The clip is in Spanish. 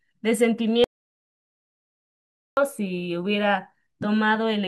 de sentimientos si hubiera tomado